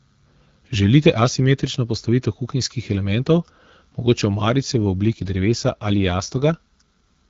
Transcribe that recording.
Želite asimetrično postavitev kuhinjskih elementov, mogoče omarice v obliki drevesa ali jastoga?